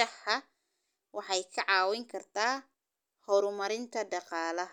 waxay kaa caawin kartaa horumarinta dhaqaalaha.